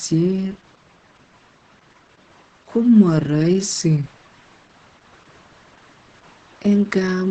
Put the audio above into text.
komaraisi ingamuun